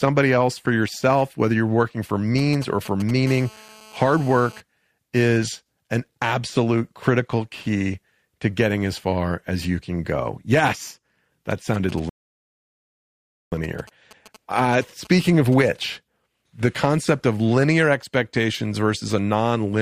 somebody else, for yourself, whether you're working for means or for meaning, hard work is an absolute critical key to getting as far as you can go. Yes, that sounded linear. Uh, speaking of which, the concept of linear expectations versus a non